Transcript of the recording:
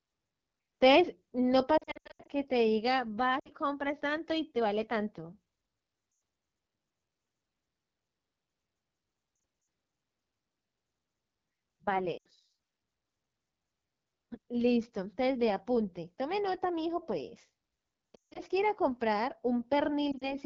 Entonces, no pasa nada que te diga, vas compras tanto y te vale tanto. Vale. Listo. Entonces, ve, apunte. Tome nota, mi hijo, pues. Tienes que ir a comprar un pernil de